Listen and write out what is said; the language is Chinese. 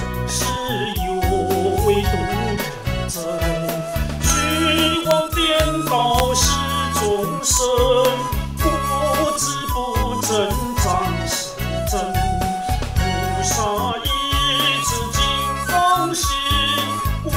死有为度人生，虚妄颠倒是众生。